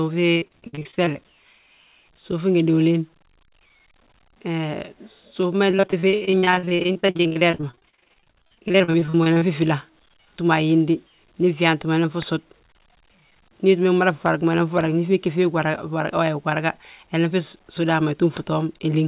suufi ngi gsele, suufi ngi diwiliin. Suuf ma inyaafi intita jiiŋ gileer ma, leer ma ɓéŧ mo unanfi fila, ntúm a yinde, ndi fyaanti mo inan fi sud. Ndi ugí mo mmada faragna inanfi farag, ndi fii ggí fii waraga, unan fi sud hamma ntúm fi toom.